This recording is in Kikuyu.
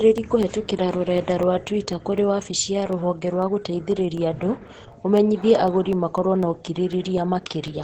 kũhĩtũkĩra rũrenda rũa tũita kũrĩ wabici ya rũhonge rwa gũteithĩrĩria andũ ũmenyithie agũri makorũo na ũkirĩrĩria makĩria